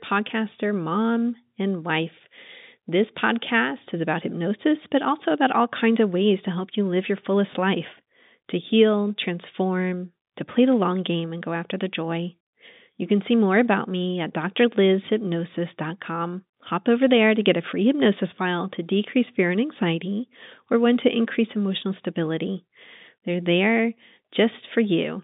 podcaster, mom, and wife. This podcast is about hypnosis, but also about all kinds of ways to help you live your fullest life, to heal, transform, to play the long game and go after the joy. You can see more about me at drlizhypnosis.com. Hop over there to get a free hypnosis file to decrease fear and anxiety or one to increase emotional stability. They're there just for you.